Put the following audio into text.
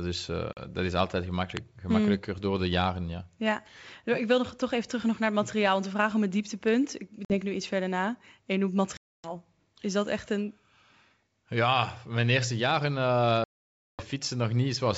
Dus dat is altijd gemakkelijker hmm. door de jaren, ja. Ja, ik wil nog, toch even terug nog naar het materiaal. Want de vraag om het dieptepunt, ik nu iets verder na. En je noemt materiaal. Is dat echt een ja, mijn eerste jaren eh, fietsen nog niet zoals